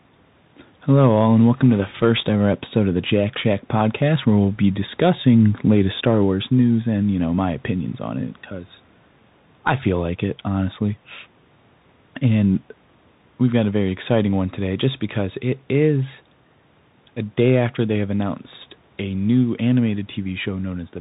Hello, all, and welcome to the first ever episode of the Jack Shack podcast, where we'll be discussing latest Star Wars news and, you know, my opinions on it, because I feel like it, honestly. And we've got a very exciting one today, just because it is a day after they have announced a new animated TV show known as The